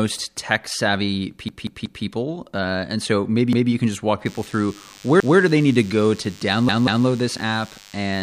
most tech savvy people. Uh, and so maybe you can just walk people through where do they need to go to download this app and uh, you know what